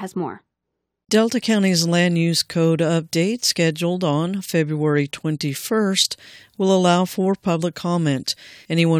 has more. Delta County's Land Use Code update, scheduled on February 21st, will allow for public comment. Anyone